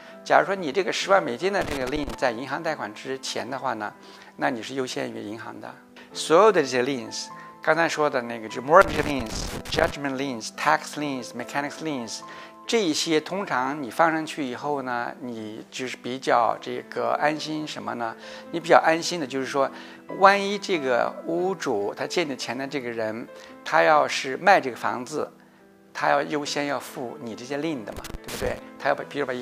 假如说你这个十万美金的这个 l i 在银行贷款之前的话呢，那你是优先于银行的。所有的这些 l i s 刚才说的那个，就 mortgage liens、judgment liens、tax liens、mechanic liens，这些通常你放上去以后呢，你就是比较这个安心什么呢？你比较安心的就是说，万一这个屋主他借你钱的这个人。他要是卖这个房子，他要优先要付你这些 l e n 的嘛，对不对？他要把，比如把银